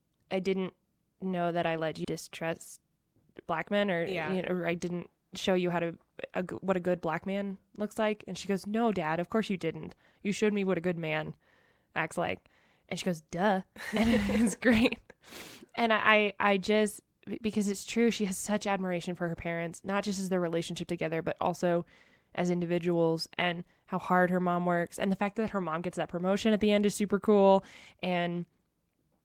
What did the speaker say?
I didn't know that I led you distrust black men or, yeah. you know, or I didn't show you how to a, what a good black man looks like and she goes no dad of course you didn't you showed me what a good man acts like and she goes duh and it's great and I, I i just because it's true she has such admiration for her parents not just as their relationship together but also as individuals and how hard her mom works. And the fact that her mom gets that promotion at the end is super cool. And